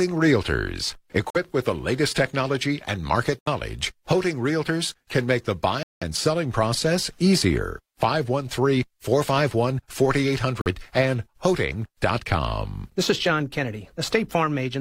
Realtors. Equipped with the latest technology and market knowledge, Hoeting Realtors can make the buying and selling process easier. 513 451 4800 and com. This is John Kennedy, a State Farm agent